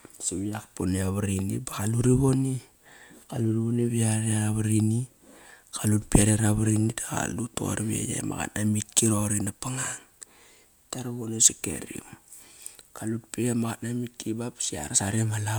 savat yak pone a var ini ba qari vone. Qaluri vone var yak a varini. Kalut par yare ara var ini da qalut toqor vayekt ama qat namitki, roqori napangang kiarovone sake rim. Kalut par yet ama qata a mitki ba basi ar sare ama